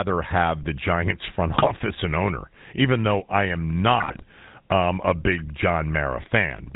have the Giants front office and owner, even though I am not um, a big John Mara fan,